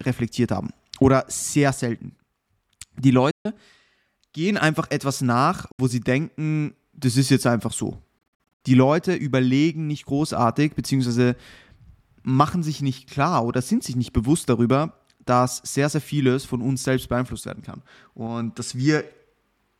reflektiert haben. Oder sehr selten. Die Leute gehen einfach etwas nach, wo sie denken, das ist jetzt einfach so. Die Leute überlegen nicht großartig, beziehungsweise machen sich nicht klar oder sind sich nicht bewusst darüber, dass sehr, sehr vieles von uns selbst beeinflusst werden kann. Und dass wir